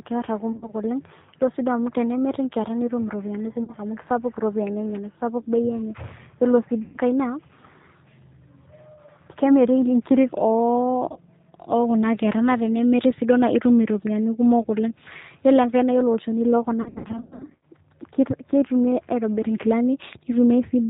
inkera kumok oleng' naa kemiri naa kisapuk bei enye, ore eng'ae naa kemiri inkiri naa itum iropiyiani, ore enkae kitumiyai olchoni lenye aitobirie inkilani, ore enkae